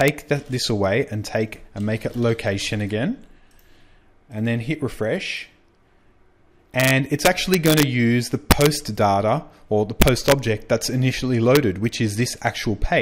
take that, this away and take and make it location again and then hit refresh. And it's actually going to use the post data or the post object that's initially loaded, which is this actual page.